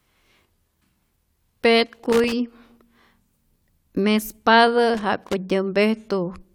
Petkuy mespatä ja'kutyä mpejtu